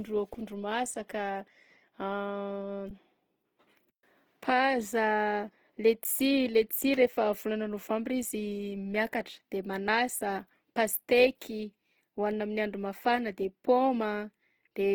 akondro masaka, paza, letchi letchi rehefa volana novambra izy miakatra, de manasa, pasiteky hoanina amin'ny andro mafana, de paoma,